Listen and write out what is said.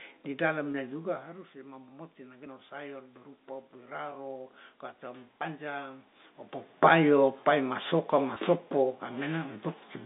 di dalamnya juga harus dema momote magena o sayor berupa o biraro kacang panjang o popayo payo masoka masopo amaena i